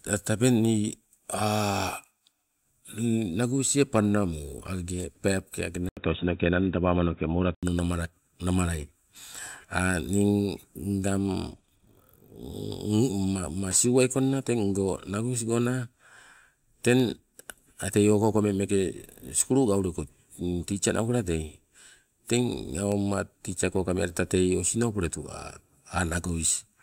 tabeng nii nagovisie panna mo age peepoke age kapta osinoke age peepoke age enang tabamanoke moratono namalai nii ngang umma, nii umma siuwai konna teng ungo nagovis gona, teng tei okauka ummeng meeke sukulu gauleko tei tisia naukala teng ni umma tisia ko kamealeta osino poletu a' nagovis.